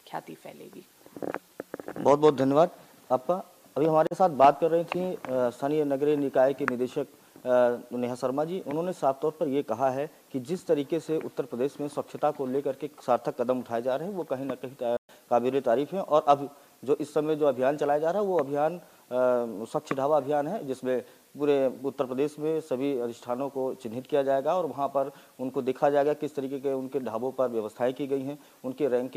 ख्याति फैलेगी बहुत बहुत धन्यवाद आपका अभी हमारे साथ बात कर रही थी स्थानीय नगरीय निकाय के निदेशक नेहा शर्मा जी उन्होंने साफ तौर पर यह कहा है कि जिस तरीके से उत्तर प्रदेश में स्वच्छता को लेकर के सार्थक कदम उठाए जा रहे हैं वो कहीं ना कहीं काबिल तारीफ है और अब जो इस समय जो अभियान चलाया जा रहा है वो अभियान स्वच्छ ढाबा अभियान है जिसमें पूरे उत्तर प्रदेश में सभी अधिष्ठानों को चिन्हित किया जाएगा और वहाँ पर उनको देखा जाएगा किस तरीके के उनके ढाबों पर व्यवस्थाएं की गई हैं उनके रैंकिंग